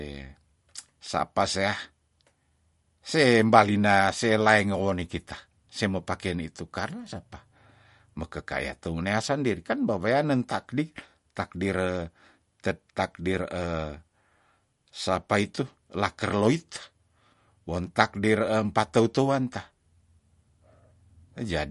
sapa seah sem balina se laeng oh nikita se mepaken nitu karas sara mekekaya teu nea sandiri kan beweanen takdi takdire tep takdir sapa itu laker loit won takdir em pateu teuanta jadi